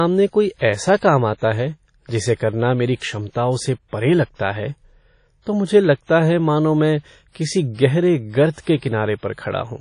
सामने कोई ऐसा काम आता है जिसे करना मेरी क्षमता से परे लगता है, तो मुझे लगता है मानो मैं किसी गहरे गर्त के किनारे पर खड़ा हूँ।